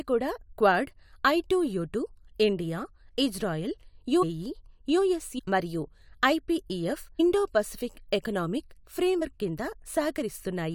కూడా Quad, I two U two, India, Israel, UAE, USA, మరియు IPEF Indo Pacific economic framework కింద సహకరిస్తున్నాయి.